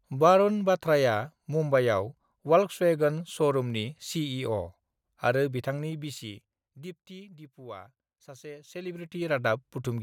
"""वारुन बाथ्राआ मुम्बाइआव वल्क्सवेगन स'रुमनि सिइअ आरो बिथांनि बिसि, दिपथि """"दिपु"""" आ सासे सेलेब्रिथि रादाब बुथुमगिरि।"""